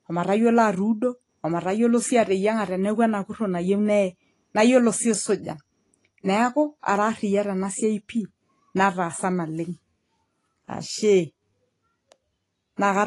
omatayiolo atuudo omatayiolo sii ateyieng'a teneeku enakurro nayieu neye nayiolo sii aisuja neeku ara arriyia tena siai pii nataasa naleng ashe naa